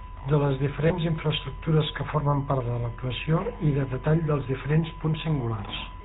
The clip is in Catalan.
De les diferents infraestructures que formen part de l'actuació i de detall dels diferents punts singulars.